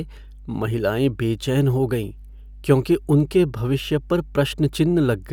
महिलाएँ बेचैन हो गईं क्योंकि उनके भविष्य पर प्रश्नचिह्न लग